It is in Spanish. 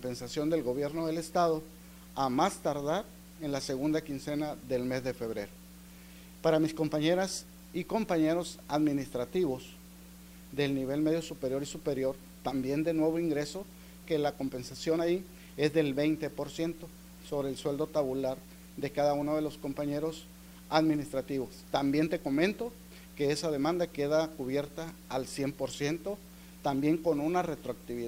compensación del gobierno del Estado, a más tardar en la segunda quincena del mes de febrero. Para mis compañeras y compañeros administrativos del nivel medio superior y superior, también de nuevo ingreso, que la compensación ahí es del 20% sobre el sueldo tabular de cada uno de los compañeros administrativos. También te comento que esa demanda queda cubierta al 100%, también con una retroactividad